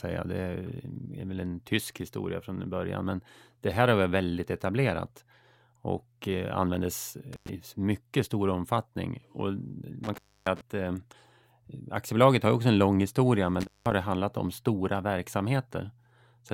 säga. Det är väl en tysk historia från början, men det här har varit väldigt etablerat och eh, användes i mycket stor omfattning. Och att eh, aktiebolaget har också en lång historia, men det handlat om stora verksamheter. Så